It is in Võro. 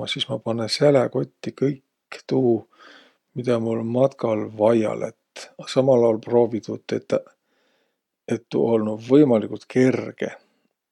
sis ma panõ säläkotti kõik tuu, midä mul matkal vaia lätt, a samal aol proovi tuud tetäq, et tuu olnuq võimaligult kerge,